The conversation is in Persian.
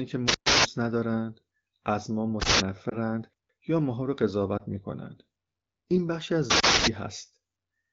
که ما رو دوست ندارند از ما متنفرند یا ماها رو قضاوت میکنند این بخشی از زندگی هست